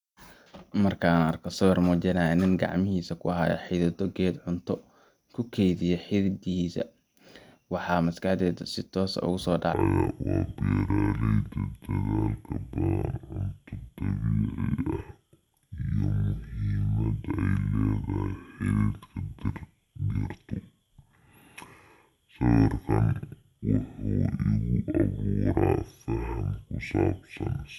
Marka aan arko sawir muujinaya nin gacmihiisa ku haya xididdo geed cunto ku kaydisa xididdada, waxa maskaxdayda si toos ah ugu soo dhaca waa beeraleyda dadaalka badan, cunto dabiici ah, iyo muhiimadda ay leedahay xididka dhirtu. Sawirkan wuxuu igu abuuraa faham ku saabsan